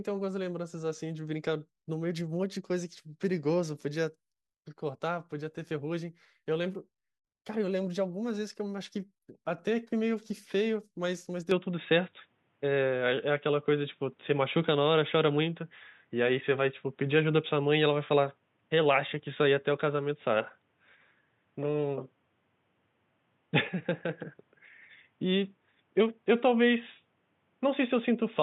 tenho algumas lembranças, assim, de brincar no meio de um monte de coisa que, tipo, perigoso. Podia cortar, podia ter ferrugem. Eu lembro... Cara, eu lembro de algumas vezes que eu acho que até que meio que feio, mas, mas deu tudo certo. É, é aquela coisa, tipo, você machuca na hora, chora muito, e aí você vai, tipo, pedir ajuda pra sua mãe e ela vai falar, relaxa que isso aí até o casamento sai. Não... E eu, eu talvez. Não sei se eu sinto